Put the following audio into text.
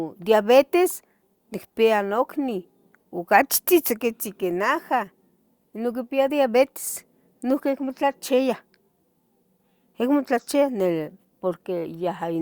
diabetis nicpia nocniu ocaxhi tzitzicotzi que naha. noiuqui icpia diabetes noiuqui acmo tlachia, acmo tlachis nili porqui yaha